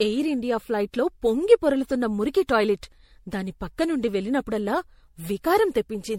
Air India ఫ్లైట్లో పొంగిపొర్లుతున్న మురికి టాయిలెట్, దాని పక్కనుండి వెళ్ళినప్పుడల్లా వికారం తెప్పించింది.